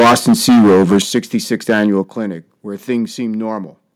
Boston Sea Rover's 66th annual clinic, where things seemed normal.